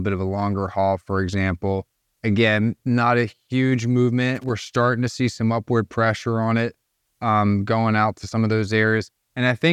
bit of a longer haul, for example. Again, not a huge movement. We're starting to see some upward pressure on it um, going out to some of those areas. And I think